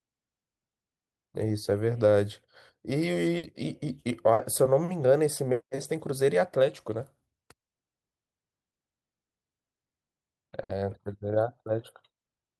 É Isso é verdade. E, e- e- e- ó, se eu não me engano, esse mês tem Cruzeiro e Atlético, né? É, Cruzeiro e Atlético.